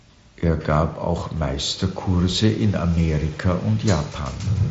Er gab auch "Meisterkurse" in Amerika und Japan.